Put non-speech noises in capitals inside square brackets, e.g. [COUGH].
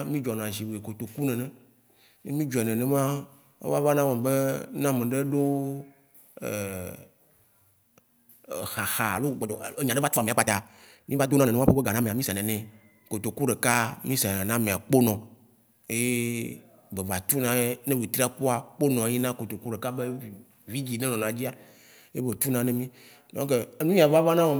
mi ɖzɔna shigbe be kotoku ene. Ne mi dzɔɛ nenema, eva vana eme be, ne ameɖe ɖo [HESITATION] e xaxa alo gbɔdzɔ enya ɖe va tsu amea kpata miva dona nenema ƒe ga ne amea. Mi sɛnɛ nɛ, kotoku ɖekaa, mi sɛnɛ na amea kponɔ. ye be va tsuna, ne wetria kua, kponɔ ye nyina kotoku ɖeka be, vidzi yi ne nɔna dzia, ye wò tsuna ne mi. Donk enuya va vana eme